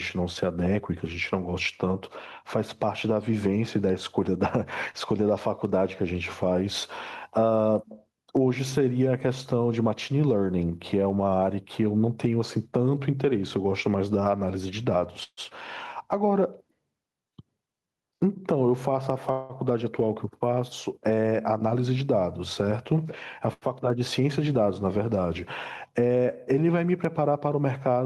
não se adequa e que a gente não goste tanto, faz parte da vivência e da escolha da, escolha da faculdade que a gente faz. Hoje seria a questão de machine learning, que é uma área que eu não tenho assim tanto interesse, eu gosto mais da análise de dados. Agora, Então, eu faço a faculdade atual que eu faço é análise de dados, certo? A faculdade de ciência de dados, na verdade. É, ele vai me preparar para o mercado